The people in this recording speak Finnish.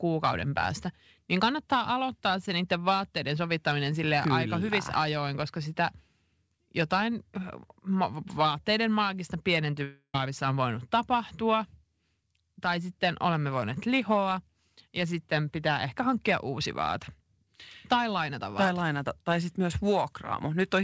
kuukauden päästä, niin kannattaa aloittaa se niiden vaatteiden sovittaminen sille aika hyvissä ajoin, koska sitä jotain vaatteiden maagista pienentymistä kaavissa on voinut tapahtua – tai sitten olemme voineet lihoa ja sitten pitää ehkä hankkia uusi vaate. Tai lainata vaate. Tai lainata, tai sitten myös vuokraamo. Nyt on